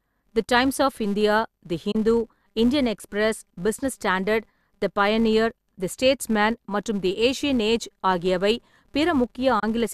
the Times of India, the Hindu, Indian Express, Business Standard, the Pioneer, the Statesman மற்றும் the Asian Age ஆகியவை பிற முக்கிய ஆங்கில